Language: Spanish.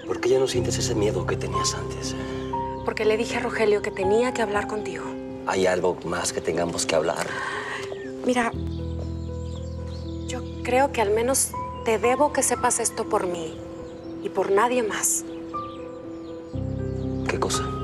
¿Por qué ya no sientes ese miedo que tenías antes? Porque le dije a Rogelio que tenía que hablar contigo. ¿Hay algo más que tengamos que hablar? Mira, Creo que al menos te debo que sepas esto por mí y por nadie más. ¿Qué cosa?